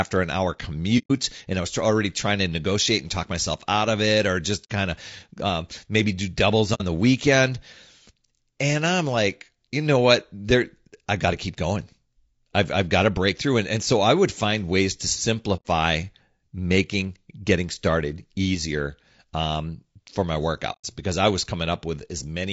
after an hour commute, and I was already trying to negotiate and talk myself out of it, or just kind of um, maybe do doubles on the weekend. And I'm like, you know what? There, I got to keep going. I've I've got to break through, and and so I would find ways to simplify making getting started easier um, for my workouts because I was coming up with as many